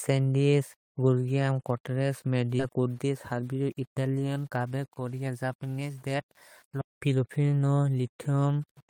swedish georgian catonese mandarine kurdish hebrew italian kazakh korean japanese thai laos philipino lithunian